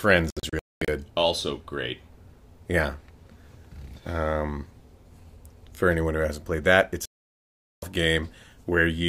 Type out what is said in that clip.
friends is really good. Also great. Yeah. Um, for anyone who hasn't played that, it's golf game where